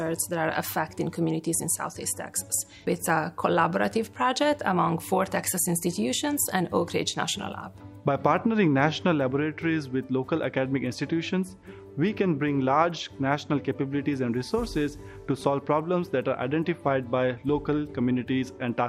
that are affecting communities in Southeast Texas. It's a collaborative project among four Texas institutions and Oak Ridge National Lab. By partnering national laboratories with local academic institutions, we can bring large national capabilities and resources to solve problems that are identified by local communities and